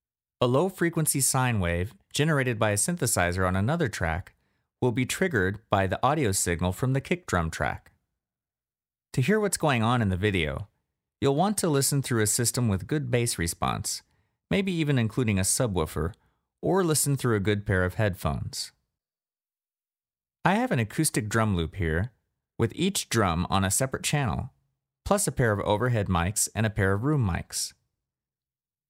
A low frequency sine wave generated by a synthesizer on another track will be triggered by the audio signal from the kick drum track. To hear what's going on in the video, you'll want to listen through a system with good bass response, maybe even including a subwoofer, or listen through a good pair of headphones. I have an acoustic drum loop here with each drum on a separate channel, plus a pair of overhead mics and a pair of room mics.